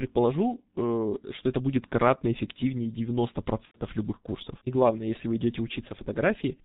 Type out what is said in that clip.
предположу, э, что это будет кратно эффективнее 90% любых курсов. И главное, если вы идете учиться фотографии,